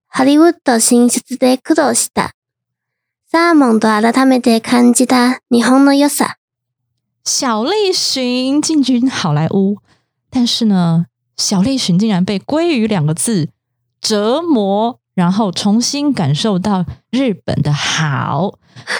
好莱坞是呢，小栗旬竟然被“鲑鱼，后重新感受到日本的好。